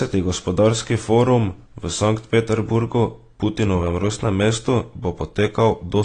gospodarski forum v Sankt Peterburgu, Putinovem rojstnem mestu, bo potekal do